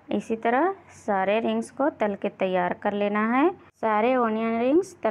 इसी तरह सारे रिंग्स को तल के तैयार कर लेना है सारे ओनियन रिंग्स तल